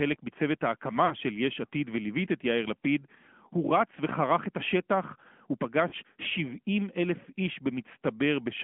בחלק מצוות ההקמה של יש עתיד וליווית את יאיר לפיד, הוא רץ וחרך את השטח, הוא פגש 70 אלף איש במצטבר